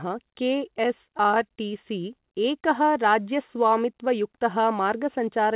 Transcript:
KSRTC एकः राज्यस्वामित्वयुक्तः मार्गसञ्चारनिगमः